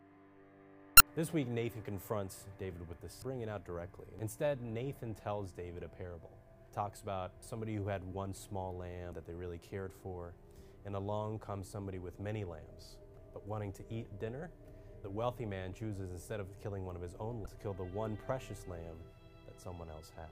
This week, Nathan confronts David with the sin, bring it out directly. Instead, Nathan tells David a parable. It talks about somebody who had one small lamb that they really cared for, and along comes somebody with many lambs. But wanting to eat dinner, the wealthy man chooses, instead of killing one of his own to kill the one precious lamb that someone else had.